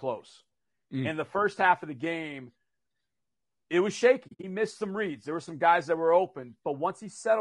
close. Mm. In the first half of the game, it was shaky. He missed some reads. There were some guys that were open, but once he settled